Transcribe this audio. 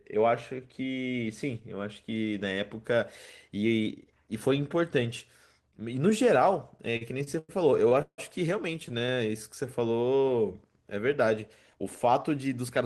eu acho que sim, eu acho que na época e, e foi importante. E no geral, é que nem você falou, eu acho que realmente, né? Isso que você falou é verdade. O fato de dos caras